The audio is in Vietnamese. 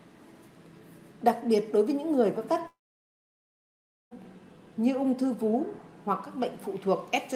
Đặc biệt đối với những người có các như ung thư vú hoặc các bệnh phụ thuộc estrogen